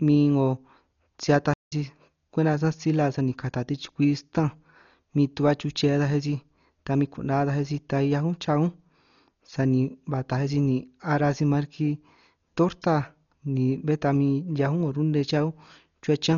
min 'ngo si ataj si kwenta nanj stila sani kata tichukwi stánj min tu'ba chuchee ata nej sij, ta min ku'naj ataj nej sij ta 'hiaj únj cha únj--. sani ba taaj nej sij ara nej sij riki torta ni bé ta min 'hiaj únj 'ngo rune cha únj chruhua chiñán